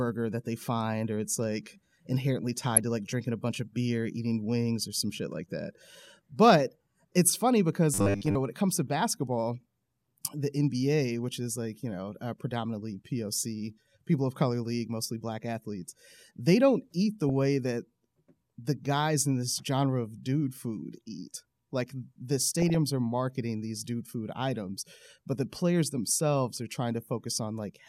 burger that they find, or it's like inherently tied to like drinking a bunch of beer, eating wings, or some shit like that. But it's funny because like you know when it comes to basketball, the NBA, which is like you know uh, predominantly POC people of color league, mostly black athletes, they don't eat the way that the guys in this genre of dude food eat like the stadiums are marketing these dude food items, but the players themselves are trying to focus on like